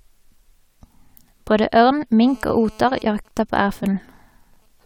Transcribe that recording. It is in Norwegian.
Både ørn, mink og oter jakter på ærfuglen.